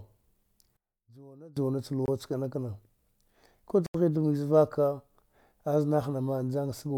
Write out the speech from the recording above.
juwana juwa nack luwa chkana kna ku dghidamnich vaka ahaz nah nah